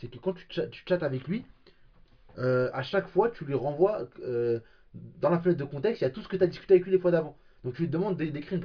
que quand tu, tcha- tu chattes avec lui, euh, à chaque fois tu lui renvoies euh, dans la fenêtre de contexte, il y a tout ce que tu as discuté avec lui les fois d'avant. Donc tu lui demandes d'écrire une